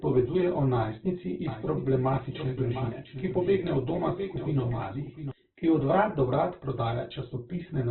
pripoveduje o najstnici iz problematične družine, ki pobegne od doma s skupino mladih, ki od vrat do vrat prodaja časopisne